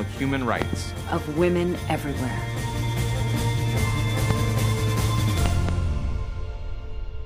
human rights of women everywhere.